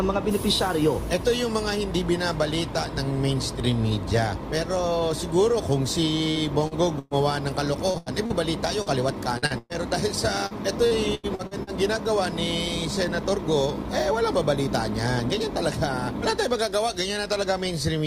mga benepisyaryo. Ito yung mga hindi binabalita ng mainstream media. Pero siguro kung si Bongo gumawa ng kalokohan, ibabalita yung kaliwat kanan. Pero dahil sa ito'y maganda magandang ginagawa ni Senator Go, eh wala babalita niyan. Ganyan talaga. Wala tayong magagawa. Ganyan na talaga mainstream